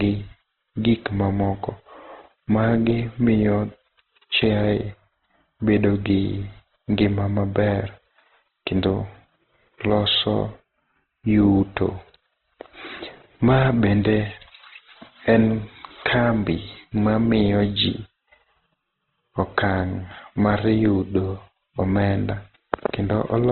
gikmamoko. Magimiyo chiaye bedogi ngima maber, kendo loso yuto. Ma bende en kambi mamiyo jii okang' mar yudo omenda, kendo